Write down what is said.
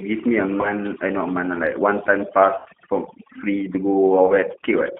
give me a month eh not a month like one time pass for free to go wild wild wet okay [what]